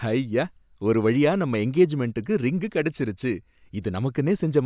ஹய்யா! ஒரு வழியா நம்ம எங்கேஜ்மெண்ட்டுக்கு ரிங் கிடைச்சிருச்சு, இது நமக்குன்னே செஞ்ச